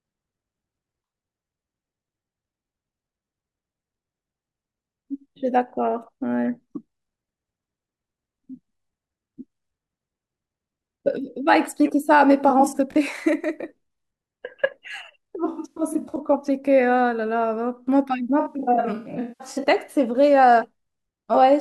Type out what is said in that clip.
Je suis d'accord. Ouais. Va expliquer ça à mes parents, s'il te plaît. Franchement, c'est trop compliqué. Oh là là. Moi, par exemple, euh, je suis architecte. C'est vrai, euh, Ouais,